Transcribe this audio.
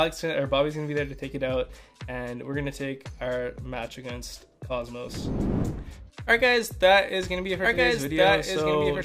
Alex or Bobby's gonna be there to take it out, and we're gonna take our match against Kosmos. Alright guys, that is gonna be it for today's video. So